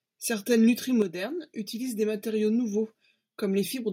Certaines lutheries modernes utilisent des matériaux nouveaux comme les fibres de